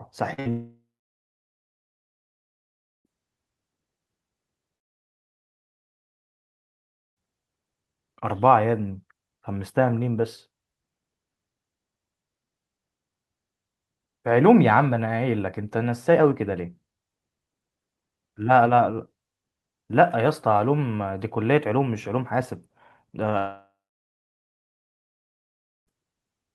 ساحلني اربعه يا ابني خمستها منين بس في علوم يا عم انا قايل لك انت نساي قوي كده ليه لا لا لا يا اسطى علوم دي كليه علوم مش علوم حاسب ده